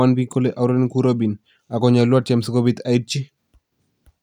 biik kole aurereni kou Robben, ago nyolu atyem si kobiit aityi."